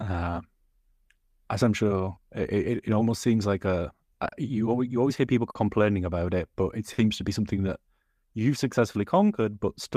uh, as I'm sure, it, it, it almost seems like a uh, you you always hear people complaining about it, but it seems to be something that you've successfully conquered, but still